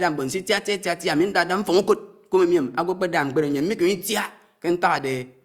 mmòn sitiatia étiátiá ami ndádá mfoŋ ùkòd ké ùmimim. Agwo ákpédá mkpédé nyién mmékém itia, ké nták ádéhé